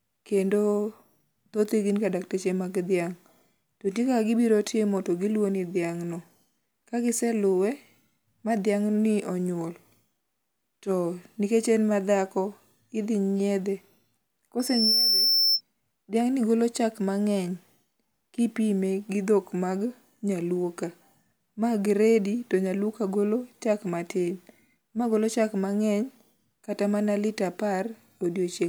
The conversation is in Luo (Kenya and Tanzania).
kendo thoth gi gin ga dakteche mag dhiang kendo ka gibirotimo to giluwo ni dhiang no ,ka giseluwe ma dhiang no onyuol to nikech en madhako idhi nyiedhi ,kose nyiedhe dhiang ni golo chak mang'eny, kipime gi dhok mag nyaluo ka ,ma gredi to nyaluo ka golo chak matin ma golo chak mangeny kata mana litre apar odiochieng